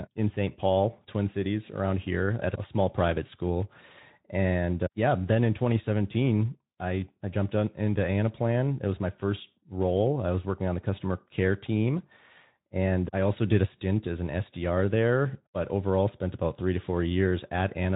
in St. Paul, Twin Cities, around here at a small private school. And uh, yeah, then in 2017, I, I jumped on, into Anaplan. It was my first role. I was working on the customer care team. And I also did a stint as an SDR there, but overall spent about three to four years at